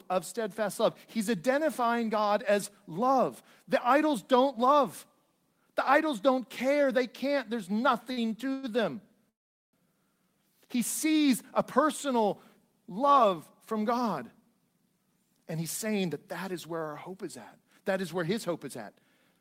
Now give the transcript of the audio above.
of steadfast love. He's identifying God as love. The idols don't love, the idols don't care. They can't, there's nothing to them. He sees a personal love from God. And he's saying that that is where our hope is at. That is where his hope is at.